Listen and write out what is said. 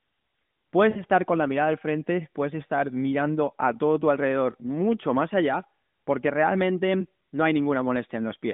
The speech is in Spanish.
puedes estar con la mirada al frente, puedes estar mirando a todo tu alrededor mucho más allá, porque realmente no hay ninguna molestia en los pies.